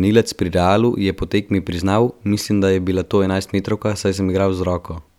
branilec pri Realu je po tekmi priznal: "Mislim, da je bila to enajstmetrovka, saj sem igral z roko.